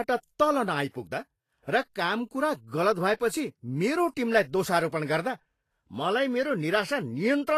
तल नआइपुग्दा र काम कुरा गलत भएपछि मेरो टिमलाई दोषारोपण गर्दा मलाई मेरो निराशा नियन्त्रण